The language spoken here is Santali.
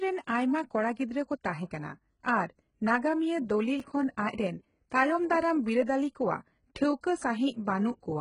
ᱨᱤᱱ ᱟᱭᱢᱟ ᱠᱚᱲᱟ ᱜᱤᱫᱽᱨᱟᱹ ᱠᱚ ᱛᱟᱦᱮᱸᱠᱟᱱᱟ, ᱟᱨ ᱱᱟᱜᱟᱢᱤᱭᱟᱹ ᱫᱚᱞᱤᱞ ᱠᱷᱚᱱ ᱟᱪᱨᱮᱱ ᱛᱟᱭᱚᱢᱫᱟᱨᱟᱢ ᱵᱤᱨᱟᱹᱫᱟᱹᱞᱤ ᱠᱚᱣᱟᱜ ᱴᱷᱟᱹᱣᱠᱟᱹ ᱥᱟᱸᱦᱤᱡ ᱵᱟᱹᱱᱩᱜ ᱠᱚᱣᱟ